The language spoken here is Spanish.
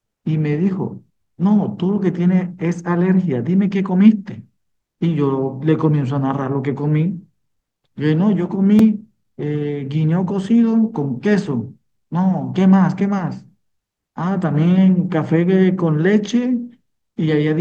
y me dijo, no, tú lo que tienes es alergia, dime qué comiste. Y yo le comienzo a narrar lo que comí. Yo, no, yo comí eh, guineo cocido con queso. No, ¿qué más? ¿Qué más? Ah, también café que- con leche. Y ella